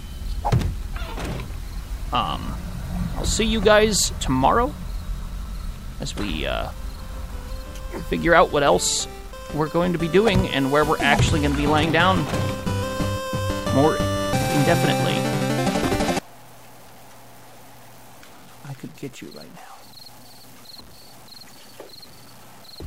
Um see you guys tomorrow as we uh, figure out what else we're going to be doing and where we're actually going to be laying down more indefinitely. I could get you right now.